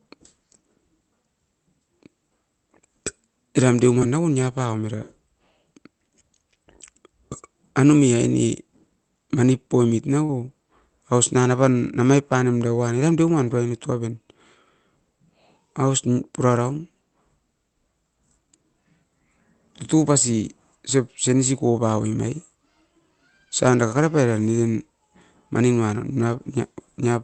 eram deuman nao nia pam era, anume aine manip poimit nau o aus nan apan namai pa nemda uan eram deoman puraimit tu aven. Aus pura, tutu pasi sep senis i kopau oim nai, osan da kakara pairan nion manin uan na, nia